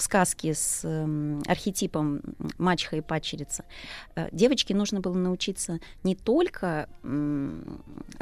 сказке с архетипом мачеха и падчерица, э, девочке нужно было научиться не только